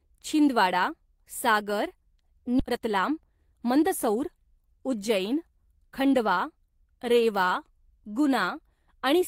छिंदवाडा, सागर, रतलाम, मंदसौर, उज्जैन, खंडवा, रेवा, गुना आणि